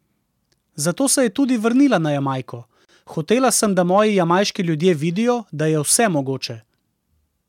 Zato se je tudi vrnila na Jamajko: "Hotela sem, da moji jamajški ljudje vidijo, da je vse mogoče.